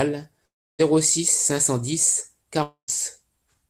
zéro six, cinq cent dix Carros